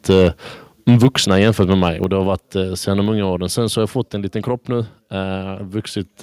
vuxna jämfört med mig och det har varit eh, sedan de unga åren. Sen så har jag fått en liten kropp nu. vuxit